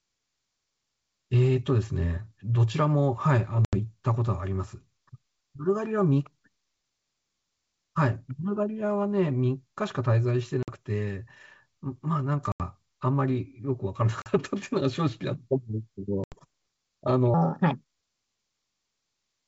えーとですね、どちらも、はい、あの、行ったことがあります。ブルガリアはみはい、ブルガリアはね、3日しか滞在してなくて、まあなんか、あんまりよくわからなかったっていうのが正直なところなんですけど、あの、はい。